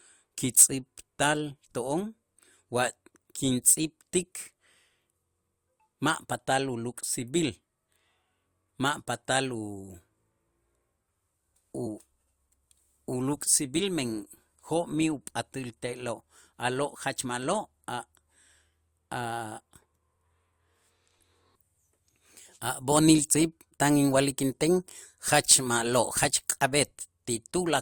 kitz'iib'tal to'on wa kintz'iib'tik, ma' patal uluk'sib'il ma' patal u- uluk'sib'il men jo'mij upat'äl te'lo, a'lo' jach ma'lo' a'-a'-a' b'onil tz'iib' tan inwa'lik inten jach ma'lo' jach k'ab'et ti tulakal